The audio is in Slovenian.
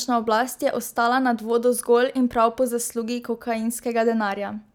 oblast je ostala nad vodo zgolj in prav po zaslugi kokainskega denarja.